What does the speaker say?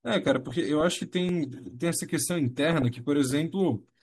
É, cara, porque eu acho que tem, tem essa questão interna que, por exemplo,